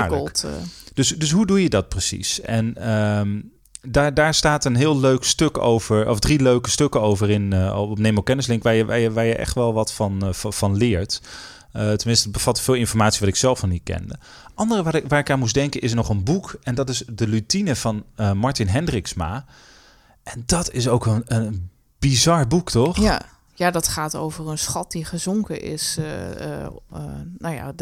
gevaarlijk. Eh. Dus, dus hoe doe je dat precies? En ehm, daar, daar staat een heel leuk stuk over, of drie leuke stukken over in eh, op Nemo Kennislink, waar je, waar, je, waar je echt wel wat van, eh, van leert. tenminste, het bevat veel informatie wat ik zelf nog niet kende. Andere waar ik, waar ik aan moest denken is nog een boek. En dat is De Lutine van Martin Hendriksma. En dat is ook een, een bizar boek, toch? Ja, ja, dat gaat over een schat die gezonken is. Hm. Eh, eh, eh, nou ja, de